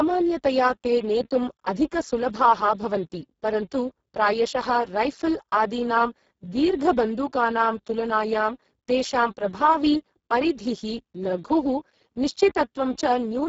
सामान्यतया ते नेतुम् अधिकसुलभाः भवन्ति, परन्तु प्रायशः रैऴल् आदीनां दीर्घबन्दूकानां तुलनायां तेषां प्रभावीपरिधिः लघुः, निश्चितत्वं च न्यूनं